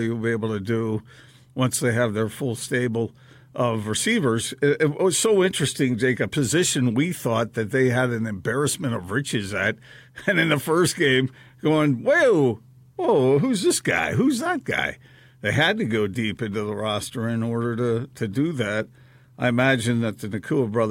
will be able to do once they have their full stable of receivers. It, was so interesting, Jake, a position we thought that they had an embarrassment of riches at. And in the first game, going, whoa, whoa, who's this guy? Who's that guy? They had to go deep into the roster in order to, to do that. I imagine that the Nacua